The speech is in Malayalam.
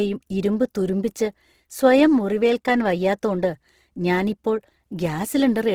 ഇരുമ്പ് തുരുമ്പിച്ച് സ്വയം മുറിവേല്‍ക്കാന്‍ വയ്യത്തോണ്ട് ഞാൻ ഇപ്പോൾ ഗ്യാസ് സിലിണ്ടർ